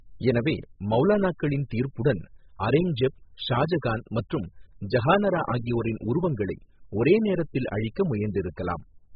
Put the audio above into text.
எனவே மவுலானாக்களின் தீர்ப்புடன் அரேங்ஜெப், ஷாஜகான் மற்றும் ஜஹானாரா ஆகியோரின் உருவங்களை ஒரே நேரத்தில் அழிக்க முயன்றிருக்கலாம்.